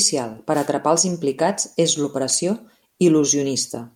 judicial per a atrapar als implicats és l'Operació Il·lusionista.